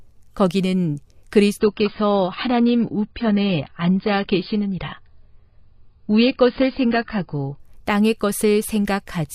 거기는 그리스도께서 하나님 우편에 앉아 계시느니라. 위의 것을 생각하고 땅의 것을 생각하지